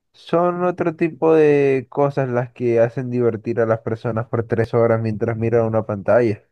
son otro tipo de cosas las que hacen divertir a las personas por tres horas mientras miran una pantalla.